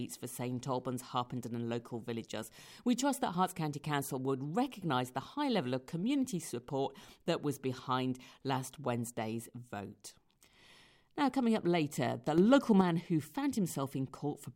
for St Albans, Harpenden, and local villagers. We trust that Herts County Council would recognise the high level of community support that was behind last Wednesday's vote. Now, coming up later, the local man who found himself in court for